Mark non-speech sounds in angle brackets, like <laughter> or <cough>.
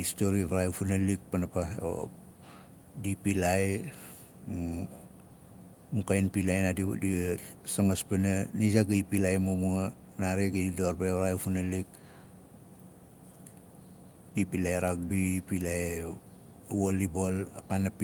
stroi varaxai a funalik pana <unintelligible> di pilaai <hesitation> a mu kaain pilaai ang di a- di izangas pana nia zaai ga i pilaai mumua. Naari ga i dor be varaxai ma funalik di pilaai raagbi di i pilaai volibol a kaana